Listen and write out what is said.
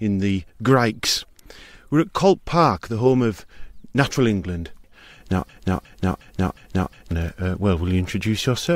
in the grikes. We're at Colt Park, the home of Natural England. Now, Anna. Uh, well, will you introduce yourself?